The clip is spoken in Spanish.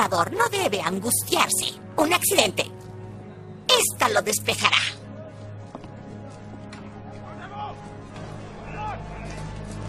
emperador no debe angustiarse. Un accidente. Esta lo despejará.